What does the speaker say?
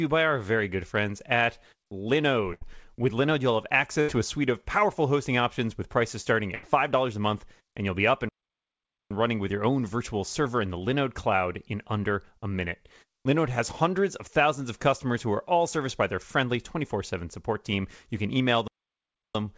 you by our very good friends at Linode. With Linode, you'll have access to a suite of powerful hosting options with prices starting at $5 a month, and you'll be up and running with your own virtual server in the Linode cloud in under a minute. Linode has hundreds of thousands of customers who are all serviced by their friendly 24 7 support team. You can email them,